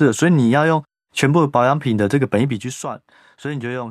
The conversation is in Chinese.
司，所以你要用全部保养品的这个本一笔去算，所以你就用